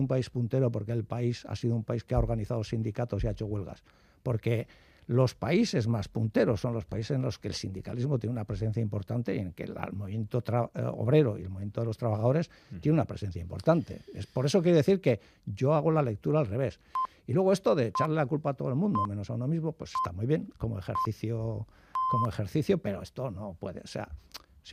un país puntero porque el país ha sido un país que ha organizado sindicatos y ha hecho huelgas? Porque los países más punteros son los países en los que el sindicalismo tiene una presencia importante y en que el, movimiento eh, obrero y el movimiento de los trabajadores mm. tiene una presencia importante. Es por eso quiero decir que yo hago la lectura al revés. Y luego esto de echarle la culpa a todo el mundo, menos a uno mismo, pues está muy bien como ejercicio, como ejercicio pero esto no puede. O sea, si